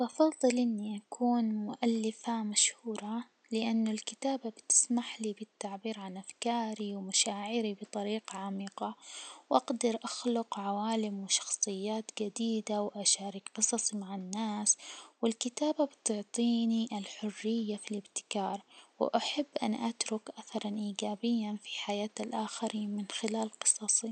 بفضل إنى أكون مؤلفة مشهورة؛ لأن الكتابة بتسمح لي بالتعبير عن أفكاري، ومشاعري بطريقة عميقة، وأقدر أخلق عوالم، وشخصيات جديدة، وأشارك قصص مع الناس ،والكتابة بتعطيني الحرية في الإبتكار، وأحب أن أترك أثرًا إيجابيًا في حياة الآخرين من خلال قصصي.